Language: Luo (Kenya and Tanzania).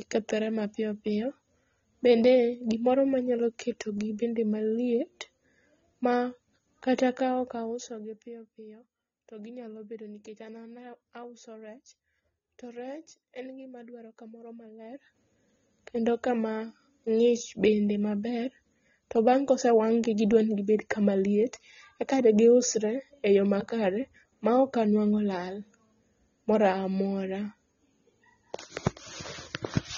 gikethre mapiyo piyo. Bende gimoro manyalo keto gi bende maliet ma kata ok auso gi piyo piyo to ginyalo bedo. Nikech an aouso rech to rech en gima dwaro kamoro maler. Kendo kama ng'ich bende maber to bang' kosewang' gi gidwa ni gibed kamaliet eka de giusre e yo makare ma ok anwang'o lal moro amora.